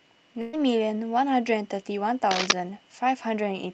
nine million one hundred and thirty one thousand five hundred and eighty